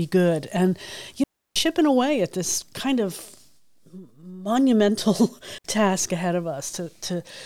be good. And, you chipping away at this kind of monumental task ahead of us to, to